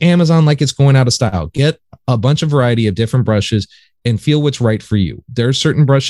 Amazon like it's going out of style. Get a bunch of variety of different brushes and feel what's right for you. There are certain brushes